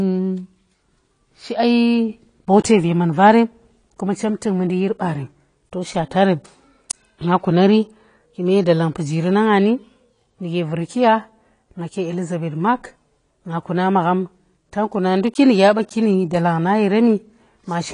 shi ai bote ve maan vari kom chem tuk mundi yir barem to shatarem nga kunari kume dalang pujiri na nga ninu vurkiya, nga ka Elizabeth mark nga kuna magham tang kuna nduki nuge a baa ki nu dalang na yeremi ma shem